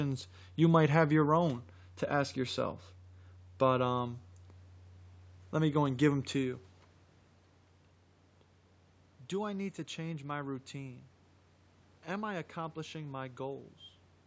you might have your own to ask yourself. But um, let me go and give them to you. Do I need to change my routine? Am I accomplishing my goals?